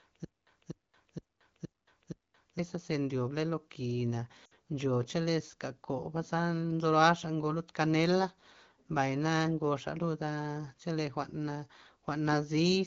za ze ndyobla lo kina ncho choleska koba za nzo roa'xa ngo lud kanela mbay na ngoxa luda chole jwa'n jwa'n nazi'